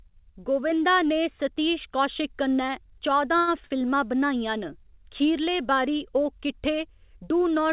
गोविंदा ने सतीश कौशिक कन्नै चौदां फिल्मां बनाइयां न, खीरले बारी ओह्‌‌ किट्ठे 'डू नाट